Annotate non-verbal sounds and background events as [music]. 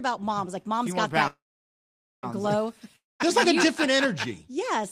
about moms, like, mom's got that glow. [laughs] There's like a [laughs] different energy. Yes,